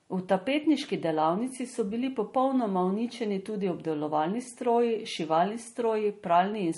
V tapetniški delavnici so bili popolnoma uničeni tudi obdelovalni stroji, šivalni stroji, pralni in